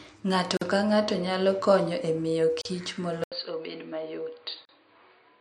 Ng'ato ka ng'ato nyalo konyo e miyokich molos obed mayot.